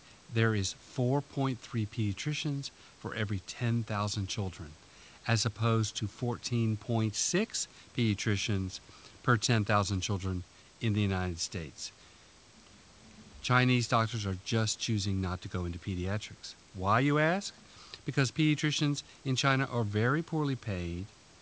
there is 4.3 pediatricians for every 10,000 children, as opposed to 14.6 pediatricians per 10,000 children in the United States. Chinese doctors are just choosing not to go into pediatrics. Why, you ask? Because pediatricians in China are very poorly paid